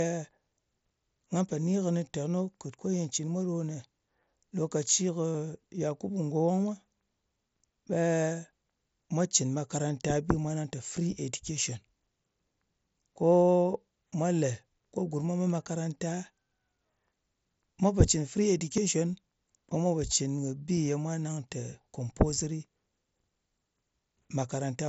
nga pò ni kɨnɨ tè kɨt ko nyɨ cɨn mwa ɗo ne, lokaci kɨ yakuɓu gowon mwa, ɓe mwa cɨn makaranta, bi mwa nang tè, free education. Ko mwa lē ko gurm mwa me makaranta. Mwa pò cɨn free education, ɓe mwa pò cɨn kɨ bi ye mwa nang tè compulsory makaranta.